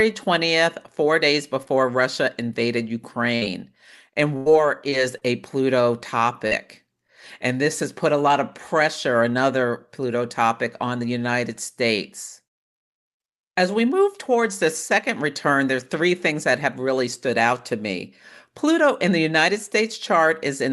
20th, four days before Russia invaded Ukraine. And war is a Pluto topic. And this has put a lot of pressure, another Pluto topic, on the United States. As we move towards the second return, there are three things that have really stood out to me. Pluto in the United States chart is in